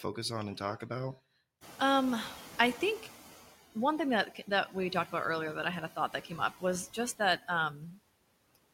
focus on and talk about? Um, I think one thing that that we talked about earlier that I had a thought that came up was just that um,